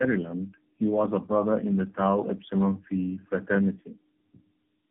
Maryland, he was a brother in the Tau Epsilon Phi Fraternity.